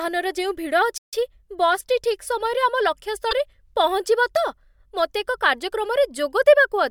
ଯେଉଁ ଭିଡ଼ ଅଛି, ବସ୍‌ଟି ଠିକ୍ ସମୟରେ ଆମ ଲକ୍ଷ୍ୟ ସ୍ଥଳରେ ପହଞ୍ଚିବ ତ? ମୋତେ ଏକ କାର୍ଯ୍ୟକ୍ରମରେ ଯୋଗ ଦେବାକୁ